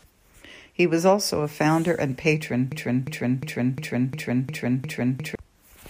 He was also a founder and patron